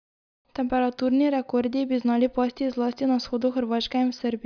Temperaturni rekordi bi znali pasti zlasti na vzhodu Hrvaške in v Srbiji.